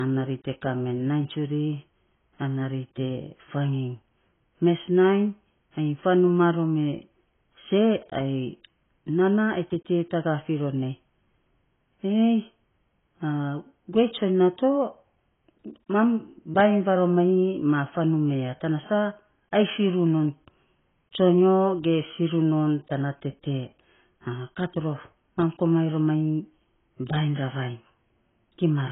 ana ri te kamen nainy tsuri ana ri te fanginy. Mes nainy ainy fanuma rom e se ai nana ai tete taga fi ror nei, a guei tsoiny nato mam bainy varoma nyi tan fanuma ya tan sa ai siru non tsonyo ge ai siru non tana tete. kat rof mam komainy rom manyi bainy ravainy. ki ma